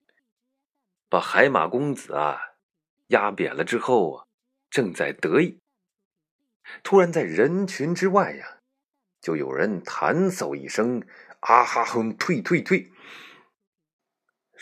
把海马公子啊压扁了之后啊，正在得意，突然在人群之外呀，就有人弹奏一声啊哈，哼，退退退，